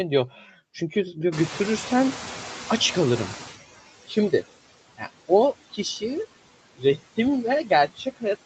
diyor. Çünkü diyor götürürsen aç kalırım. Şimdi yani o kişi resimle gerçek hayat